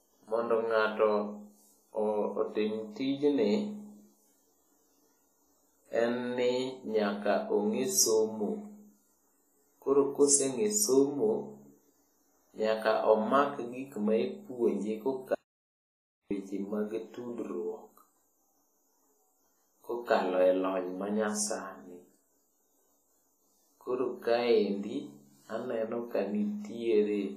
Mondo ng'ato otim tijni, en ni nyaka ong'e somo. Koro koseng'e somo, nyaka omak gik ma ipuonje kokalo weche mag tudruok kokalo e lony manyasani. Koro kaendi aneno ka nitiere